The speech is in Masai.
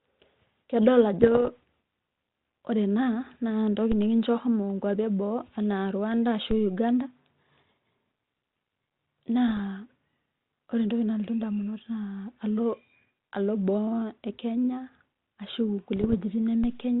idol ajo ore naa entoki nikincho shomo nkuapi eboo anaa Rwanda ashuu Uganda. Naa ore entoki nalotu ndamunot naa alo boo e Kenya ashuu kulie wuejitin neme Kenya